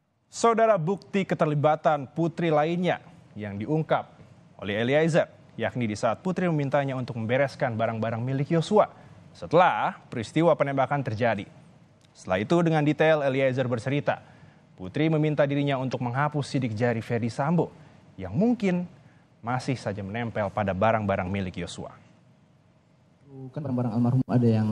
Saudara bukti keterlibatan putri lainnya yang diungkap oleh Eliezer, yakni di saat putri memintanya untuk membereskan barang-barang milik Yosua setelah peristiwa penembakan terjadi. Setelah itu dengan detail Eliezer bercerita, Putri meminta dirinya untuk menghapus sidik jari Ferdi Sambo yang mungkin masih saja menempel pada barang-barang milik Yosua. Kan barang-barang almarhum ada yang